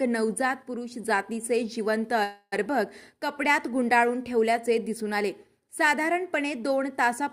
नवजात पुरुष जातीचे जिवंत अर्भक कपड्यात गुंडाळून ठेवल्याचे दिसून आले साधारणपणे दोन